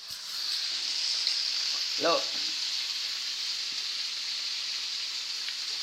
Look.